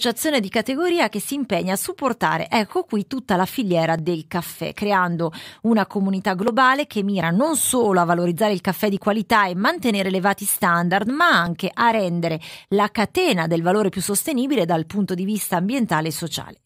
Associazione di categoria che si impegna a supportare, ecco qui, tutta la filiera del caffè, creando una comunità globale che mira non solo a valorizzare il caffè di qualità e mantenere elevati standard, ma anche a rendere la catena del valore più sostenibile dal punto di vista ambientale e sociale.